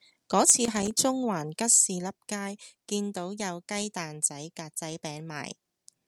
嗰次喺中環吉士笠街見到有雞蛋仔格仔餅賣